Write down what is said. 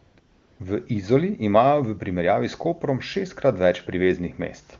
V Izoli imajo v primerjavi s Koprom šestkrat več priveznih mest.